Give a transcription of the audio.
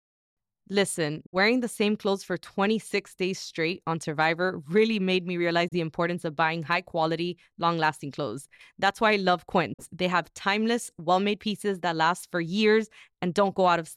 Listen, wearing the same clothes for 26 days straight on Survivor really made me realize the importance of buying high quality, long lasting clothes. That's why I love Quince. They have timeless, well made pieces that last for years and don't go out of